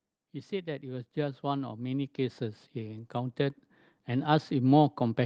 he said that it was just one of many cases he encountered and asked if more compassion